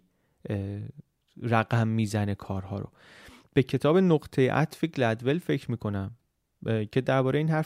رقم میزنه کارها رو به کتاب نقطه عطف گلدول فکر میکنم که درباره این حرف